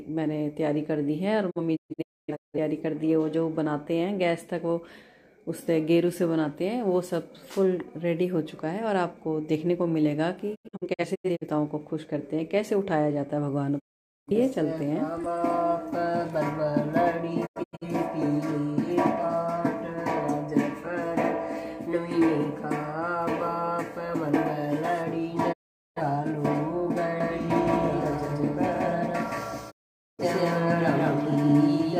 मैंने तैयारी कर दी है और मम्मी जी ने भी सारी तैयारी कर दी है वो जो बनाते हैं गैस तक वो उससे गेरू से बनाते हैं वो सब फुल रेडी हो चुका है और आपको देखने को मिलेगा कि हम कैसे देवताओं को खुश करते हैं कैसे उठाया जाता है भगवान चलिए चलते हैं की